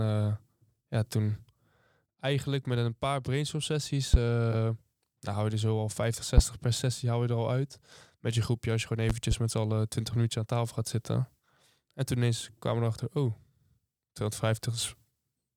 eh, ja, toen eigenlijk met een paar brainstorm sessies... Eh, nou, hou je er zo al 50, 60 per sessie hou je er al uit. Met je groepje als je gewoon eventjes met z'n allen 20 minuten aan tafel gaat zitten. En toen ineens kwamen we erachter, oh, 250